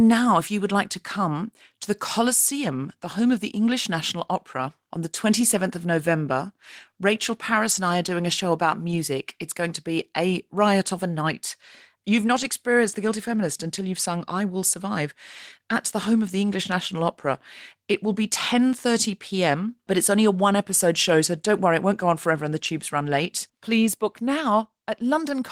now if you would like to come to the Coliseum, the home of the English National Opera, on the 27th of November. Rachel Paris and I are doing a show about music. It's going to be a riot of a night. You've not experienced The Guilty Feminist until you've sung I Will Survive at the home of the English National Opera. It will be 10:30 p.m., but it's only a one episode show, so don't worry, it won't go on forever and the tubes run late. Please book now at